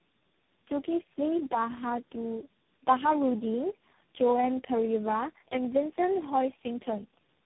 Zulkifli Baharudin Joan Pereira and Vincent Hoisington